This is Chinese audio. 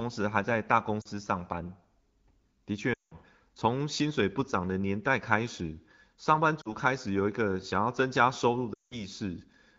时还在大公司上班。的确从薪水不涨的年代开始，上班族开始有一个想要增加收入的识，